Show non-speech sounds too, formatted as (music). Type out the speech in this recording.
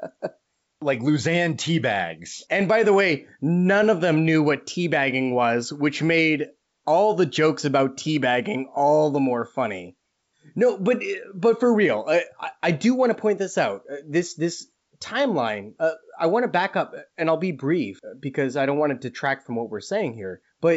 (laughs) Like Luzianne tea bags. And by the way, none of them knew what teabagging was, which made all the jokes about teabagging all the more funny. No, but but for real, I, I do want to point this out. Uh, this this timeline. Uh, I want to back up, and I'll be brief uh, because I don't want to detract from what we're saying here. But